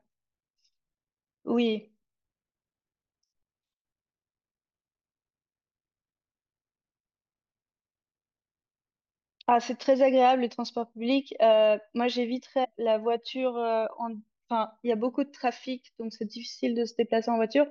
Oui. Ah, c'est très agréable les transports publics. Euh, moi, j'éviterais la voiture. euh, en... Enfin, il y a beaucoup de trafic, donc c'est difficile de se déplacer en voiture.